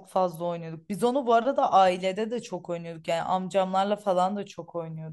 fazla oynuyorduk. Biz onu bu arada ailede de çok oynuyorduk. Yani amcamlarla falan da çok oynuyorduk.